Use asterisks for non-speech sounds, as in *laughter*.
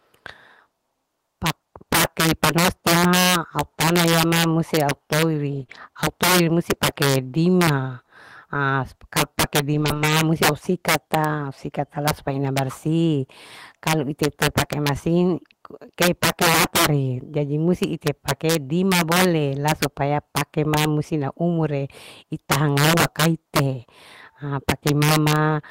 *unintelligible* pake ipanose ma au tana ya ma musti au toiri, au toiri musti pake dima ha kalu pake dima ma musti au sikata au sikata la supaya ina barsi kalu ite toe pake masin *unintelligible* kei pake latar'e jadi musti pake dima bole la supaya pake mam musi na umure itahang low akaite ha pake imama